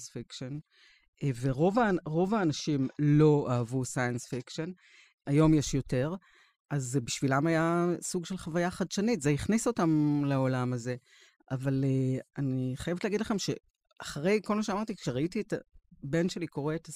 פיקשן. אה, ורוב האנשים לא אהבו סיינס פיקשן, היום יש יותר, אז זה בשבילם היה סוג של חוויה חדשנית, זה הכניס אותם לעולם הזה. אבל אה, אני חייבת להגיד לכם שאחרי כל מה שאמרתי, כשראיתי את הבן שלי קורא את